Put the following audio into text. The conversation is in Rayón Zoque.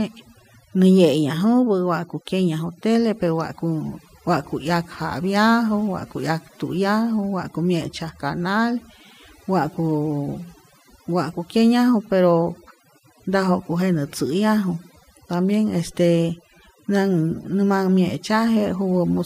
nä ye'nhyajupä wa'ku kyenyaju tele, pe wa'ku 'yakja'pyaju, wa'ku 'yaktu'yaju, wa'ku mye'tzyaj canal, wa'ku wa'ku kyenyaju pero nta ja'ku jenä tzä'yaju, tambien este nanh nä manh mye'tzyaje juwä